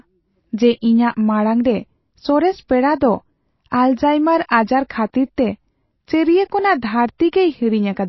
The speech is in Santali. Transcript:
ᱡᱮ ᱤᱧᱟᱹᱜ ᱢᱟᱲᱟᱝ ᱨᱮ ᱥᱚᱨᱮᱥ ᱯᱮᱲᱟ ᱫᱚ ᱟᱞᱮᱡᱦᱳᱭᱢᱟᱨ ᱟᱡᱟᱨ ᱠᱷᱟᱹᱛᱤᱨᱛᱮ ᱪᱟᱹᱨᱤᱭᱟᱹ ᱠᱳᱱᱟ ᱫᱷᱟᱹᱨᱛᱤ ᱜᱮᱭ ᱦᱤᱲᱤᱧ ᱟᱠᱟᱫᱟ